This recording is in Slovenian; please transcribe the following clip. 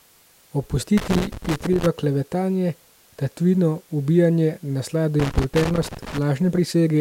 Opustiti je treba klevetanje, tatvino, ubijanje, naslado in poltenost, lažne prisege